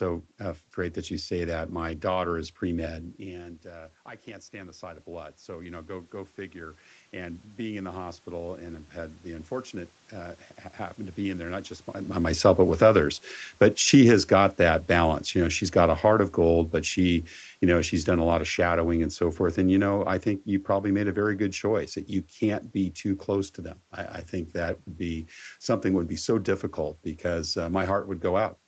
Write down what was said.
so uh, great that you say that. My daughter is pre med and uh, I can't stand the sight of blood. So, you know, go, go figure. And being in the hospital and have had the unfortunate uh, happen to be in there, not just by, by myself, but with others. But she has got that balance. You know, she's got a heart of gold, but she, you know, she's done a lot of shadowing and so forth. And, you know, I think you probably made a very good choice that you can't be too close to them. I, I think that would be something would be so difficult because uh, my heart would go out